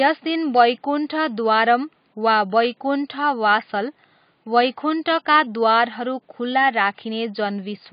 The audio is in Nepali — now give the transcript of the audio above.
यस दिन वैकुण्ठद्वारम् वा वैकुण्ठ वासल, 'वैकुण्ठका द्वारहरू' खुला राखिने जनविश्वास